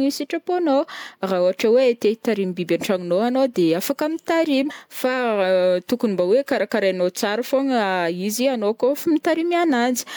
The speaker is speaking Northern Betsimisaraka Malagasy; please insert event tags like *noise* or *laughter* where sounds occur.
io, sitrapônao, raha ohatra hoe te hitarimy biby antragnonao anao de afaka mitarimy, fa *hesitation* tokony mbô hoe karakarainao tsara fogna izy anao kaof mitarimy ananjy